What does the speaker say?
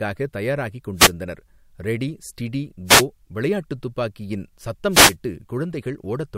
தயாராகி கொண்டிருந்தனர் ready steady go விளையாட்டு துப்பாக்கியின் சத்தம் கேட்டு குழந்தைகள் ஓட